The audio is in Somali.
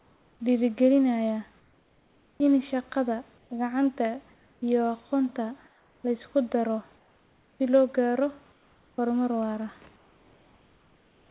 derikalinaya ini dulkatga iyo ukunta liskudaroh si logaroh hurmar waar aah.